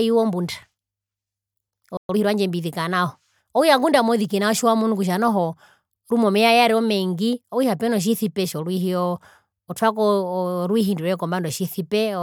ayiu ombunda. Okutja ngunda moziki nao tjiwamunu kutja omeya yarire omengi okutja peno tjisipe tjorwihi otwako orwihi ndo rwee kombanda otjisipe